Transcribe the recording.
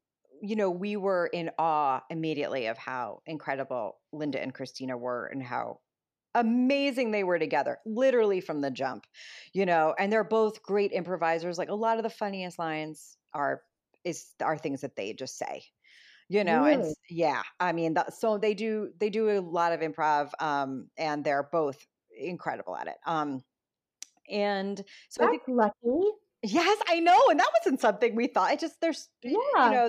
you know, we were in awe immediately of how incredible Linda and Christina were and how amazing they were together, literally from the jump, you know, and they're both great improvisers. Like a lot of the funniest lines are is are things that they just say you know really? and yeah i mean so they do they do a lot of improv um and they're both incredible at it um and so that's I think, lucky Yes, I know, and that wasn't something we thought. I just there's, yeah. you know,